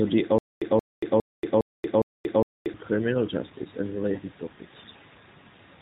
the criminal justice and related topics.